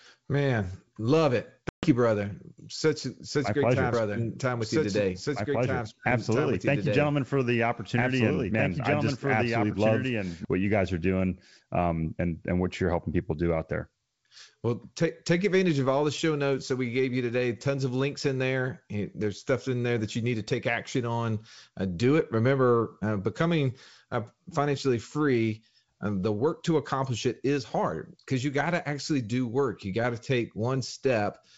Man, love it. brother. Such such my great pleasure. time spending time with you today. Absolutely. Thank you, gentlemen, for the opportunity. And man, I just absolutely love what you guys are doing um, and, and what you're helping people do out there. Well, take take advantage of all the show notes that we gave you today. Tons of links in there. There's stuff in there that you need to take action on. Uh, do it. Remember, uh, becoming uh, financially free. Uh, the work to accomplish it is hard because you got to actually do work. You got to take one step